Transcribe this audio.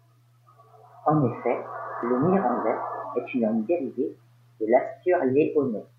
En effet, le Mirandais est une langue dérivée de l'Astur-léonais.